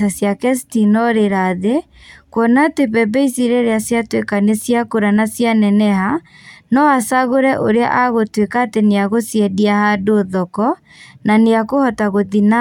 ciake citinorĩra thĩ. Kuona atĩ mbembe ici rĩrĩa ciatuĩka nĩ ciakũra na cia neneha, no acagũre ũrĩa agũtuĩka atĩ nĩ agũciendia handũ thoko, na nĩ ekũhota gũthiĩ na